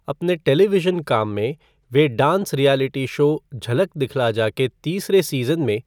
अपने टेलीविज़न काम में, वे dance reality show Jhalak Dikhhla Jaa के तीसरे सीज़न में